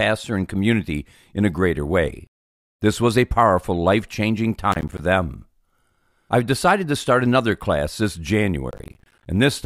pastor, and community in a greater way. This was a powerful, life changing time for them. I've decided to start another class this January, and this